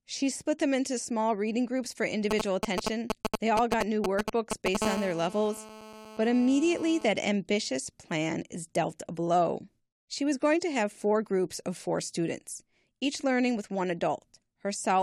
She split them into small reading groups for individual attention. They all got new workbooks based on their levels. But immediately, that ambitious plan is dealt a blow. She was going to have four groups of four students, each learning with one adult herself,